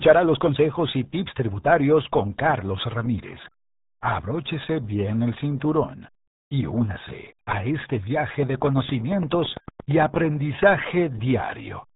escuchará los consejos y tips tributarios con Carlos Ramírez. Abróchese bien el cinturón y únase a este viaje de conocimientos y aprendizaje diario.